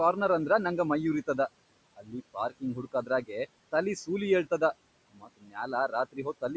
Corner ಅಂದ್ರ ನಂಗ ಮೈಯುರಿತದ. ಅಲ್ಲಿ ಪಾರ್ಕಿಂಗ್ ಹುಡಕದ್ರಾಗೇ ತಲಿ ಸೂಲಿ ಏಳ್ತದ ಮತ್ ಮ್ಯಾಲ ರಾತ್ರಿ ಹೊತ್ ಅಲ್ಲಿ